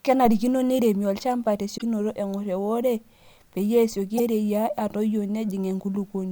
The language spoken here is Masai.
Kenarikino neiremi olchampa tesiokinoto eng'or euore peyie esioki eriyia atoyio nejing' enkulukuoni.